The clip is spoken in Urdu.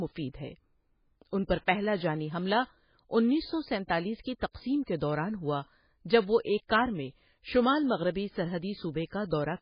مفید ہے ان پر پہلا جانی حملہ انیس سو سینتالس کی تقسیم کے دوران ہوا جب وہ ایک کار میں شمال مغربی سرحدی صوبے کا دورہ